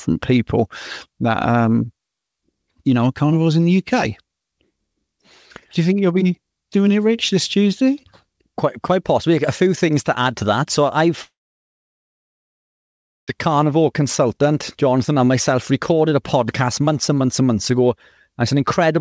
different people that um, you know are carnivores in the UK. Do you think you'll be doing it, Rich, this Tuesday? quite quite possibly a few things to add to that. So I've the carnivore consultant Jonathan and myself recorded a podcast months and months and months ago. It's an incredible